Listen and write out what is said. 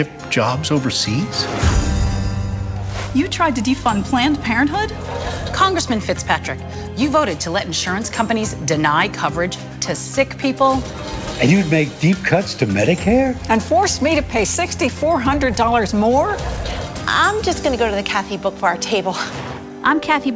jobs overseas? You tried to defund Planned Parenthood? Congressman Fitzpatrick, you voted to let insurance companies deny coverage to sick people. And you'd make deep cuts to Medicare? And force me to pay $6,400 more? I'm just going to go to the Kathy Boockvar table. I'm Kathy